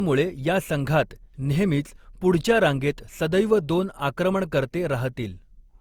त्यामुळे या संघात नेहमीच पुढच्या रांगेत सदैव दोन आक्रमणकर्ते राहतील.